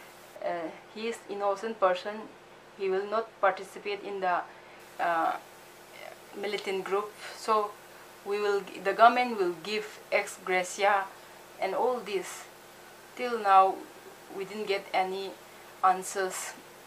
uh, he is innocent person he will not participate in the uh, militant group so we will the government will give ex gratia and all this till now we didn't get any answers